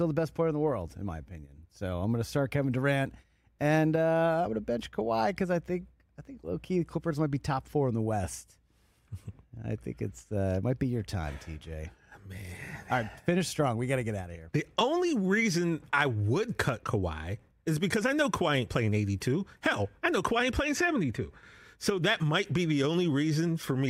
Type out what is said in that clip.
the best player in the world in my opinion. So I'm going to start Kevin Durant, and uh, I'm going to bench Kawhi because I think I think low key the Clippers might be top four in the West. I think it's uh, it might be your time, TJ. Man. All right, finish strong. We got to get out of here. The only reason I would cut Kawhi is because I know Kawhi ain't playing 82. Hell, I know Kawhi ain't playing 72. So that might be the only reason for me